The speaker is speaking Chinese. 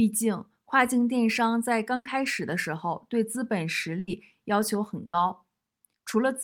竟。跨境电商在刚开始的时候对资本实力要求很高，除了资